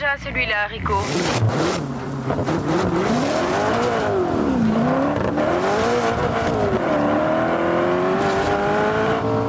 à